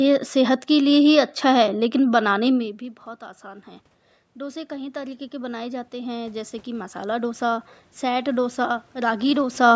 सेहत के लिए ही अच्छा है लेकिन बनाने में भी बहुत आसान है डोसे कई तरीके के बनाए जाते हैं जैसे कि मसाला डोसा सैट डोसा रागी डोसा